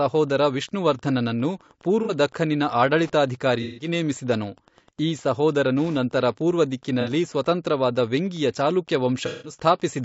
ಸಹೋದರ ವಿಷ್ಣುವರ್ಧನನನ್ನು ಪೂರ್ವ ದಖ್ಖನ್ನಿನ ಆಡಳಿತಾಧಿಕಾರಿಯಾಗಿ ನೇಮಿಸಿದನು, ಈ ಸಹೋದರನು ನಂತರ ಪೂರ್ವದಿಕ್ಕಿನಲ್ಲಿ ಸ್ವತಂತ್ರವಾದ ವೆಂಗಿಯ ಚಾಲುಕ್ಯ ವಂಶವನ್ನು ಸ್ಥಾಪಿಸಿದನು.